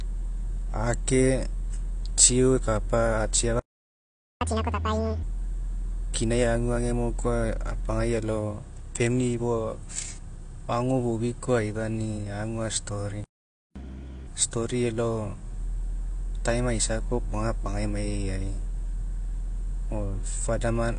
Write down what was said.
age tsi ao ekapa atsiafa tsina ao lai ainu kinai agu agemo koa apagai alao famili fou agu foui koa aifani'i agu a'story a'story elao time aisa kopoga apagai amai e'ai mo father man